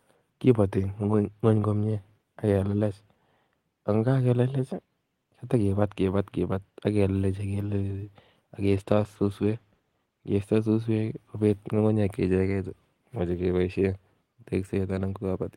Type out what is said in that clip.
Kibotii ngwony komie ak kebunech, yon kakebunech I,itakibaatkibaat ak kisteot suswek ,konget ngungunyek icheket chekeboishien en kobotisiet